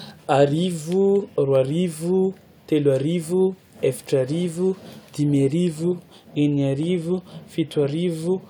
Arivo, roa arivo, telo arivo, efatra arivo, dimy arivo, enigna arivo, fito arivo,